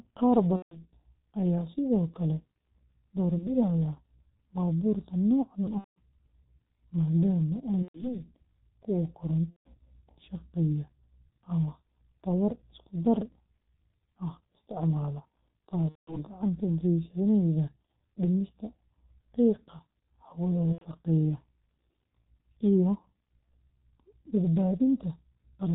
Qaar ayaa sidoo kale doorbidaya baabuurta noocaan maadaama ay kuwo koronto ku shaqeeya ama tamar isku-dar ah isticmaala, taasoo gacan ka geysanaysa dhimista qiiqa hawada wasakheeya iyo badbaadinta kharashka shidaalka.